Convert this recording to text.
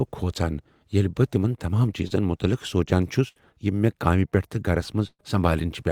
بہ کھوژان ییٚلہ بہٕ تمن تمام چیزن متعلق سوچان چھس یم مےٚ کامہ پیٹھ تہٕ گرس منز سمبالٕنۍ چھ